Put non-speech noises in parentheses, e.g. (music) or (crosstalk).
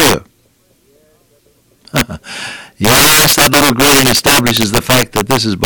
you? (laughs) yes, that little greeting establishes the fact that this is